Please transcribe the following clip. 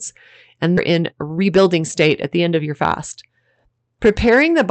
And in rebuilding state at the end of your fast. Preparing the